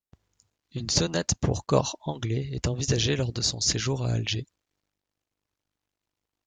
Une sonate pour cor anglais est envisagée lors de son séjour à Alger.